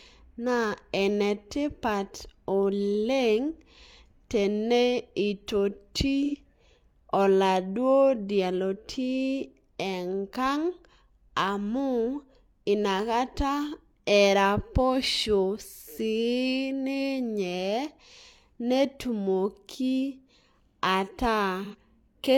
na enetipat oleng tenitoki oladuo dia otiibenkanga amu inakata eraposho sininye metumoki ataa